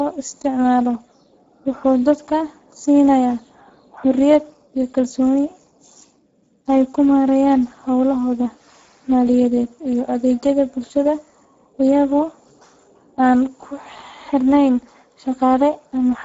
loo isticmaalo wuxuu dadka siinayaa xorriyad iyo kalsooni ay ku maareeyaan howlahooda maaliyadeed iyo adeegyada bulshada iyaga oo aan ku xirnayn shaqaale ama